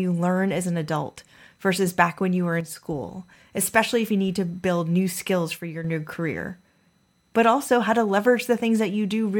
you learn as an adult versus back when you were in school, especially if you need to build new skills for your new career. But also how to leverage the things that you do